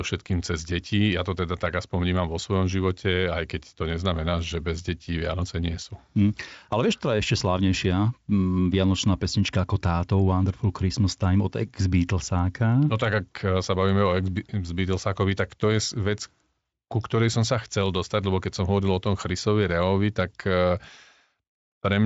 predovšetkým cez deti. Ja to teda tak aspoň vnímam vo svojom živote, aj keď to neznamená, že bez detí Vianoce nie sú. Hmm. Ale vieš, ktorá je ešte slávnejšia hm, vianočná pesnička ako táto Wonderful Christmas Time od ex-Beatlesáka? No tak, ak eh, sa bavíme o ex-Beatlesákovi, tak to je vec, ku ktorej som sa chcel dostať, lebo keď som hovoril o tom Chrisovi Reovi, tak eh, pre